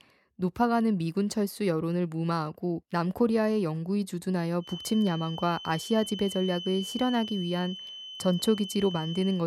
높아가는 미군 철수 여론을 무마하고 남코리아의 영구히 주둔하여 북침 야망과 아시아 지배 전략을 실현하기 위한 전초기지로 만드는